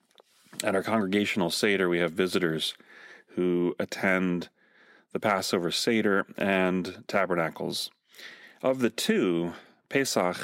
at our congregational Seder, we have visitors who attend the Passover Seder and Tabernacles. Of the two, Pesach,